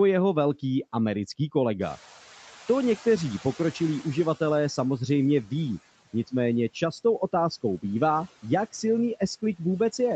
jeho velký americký kolega. To někteří pokročilí uživatelé samozřejmě ví, nicméně častou otázkou bývá, jak silný S-Click vůbec je.